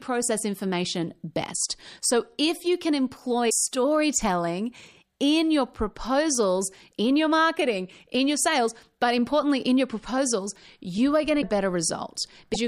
process information best. So if you can employ storytelling, in your proposals, in your marketing, in your sales, but importantly, in your proposals, you are going to better result because you're